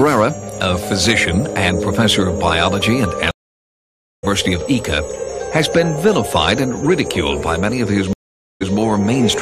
Cabrera, a physician and professor of biology and University of Ica, has been vilified and ridiculed by many of his more mainstream